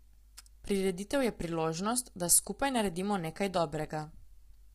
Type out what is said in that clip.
Prireditev je priložnost, da skupaj naredimo nekaj dobrega.